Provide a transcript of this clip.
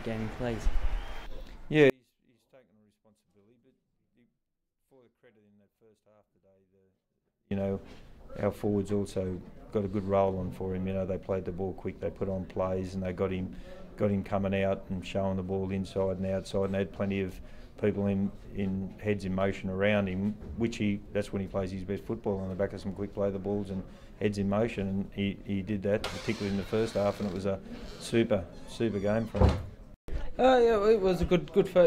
game he plays. Yeah, he's, he's taken a responsibility, but he, for the credit in that first half today, the you know our forwards also got a good roll on for him. You know they played the ball quick, they put on plays, and they got him got him coming out and showing the ball inside and outside, and they had plenty of people in in heads in motion around him, which he that's when he plays his best football on the back of some quick play the balls and heads in motion, and he, he did that particularly in the first half, and it was a super super game for him. Uh, yeah, it was a good good 30